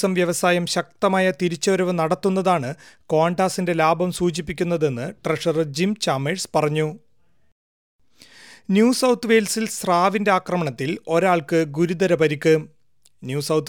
വ്യവസായം ശക്തമായ തിരിച്ചുവരവ് നടത്തുന്നതാണ് കോണ്ടാസിന്റെ ലാഭം സൂചിപ്പിക്കുന്നതെന്ന് ട്രഷറർ ജിം ചാമേഴ്സ് പറഞ്ഞു ന്യൂ സൗത്ത് വെയിൽസിൽ സ്രാവിന്റെ ആക്രമണത്തിൽ ഒരാൾക്ക് ഗുരുതര പരിക്ക് ന്യൂ സൗത്ത്